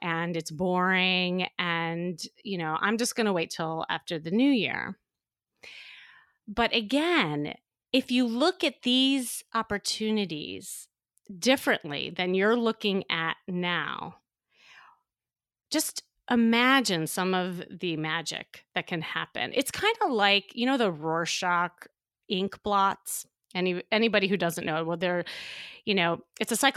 and it's boring. And, you know, I'm just going to wait till after the new year. But again, if you look at these opportunities differently than you're looking at now, just imagine some of the magic that can happen. It's kind of like, you know, the Rorschach ink blots any anybody who doesn't know well they're you know it's a